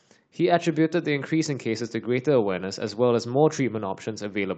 he attributed the increase in cases to greater awareness as well as more treatment options available